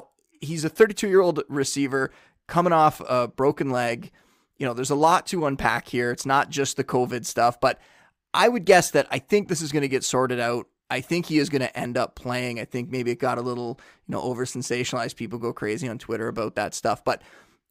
he's a 32 year old receiver coming off a broken leg. You know, there's a lot to unpack here. It's not just the COVID stuff, but I would guess that I think this is going to get sorted out I think he is going to end up playing. I think maybe it got a little, you know, over sensationalized. People go crazy on Twitter about that stuff. But